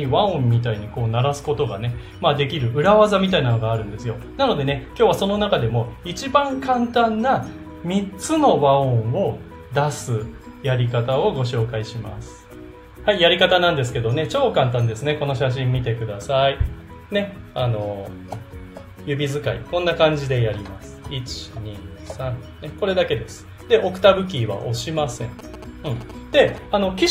和音みたいにこう鳴らすことがね、まあ、できる裏技みたいなのがあるんですよなのでね今日はその中でも一番簡単な3つの和音を出すやり方をご紹介します。はい、やり方なんですけどね、超簡単ですね。この写真見てください。ね、あの、指使い、こんな感じでやります。1、2、3、ね、これだけです。で、オクターブキーは押しません。うん、であの機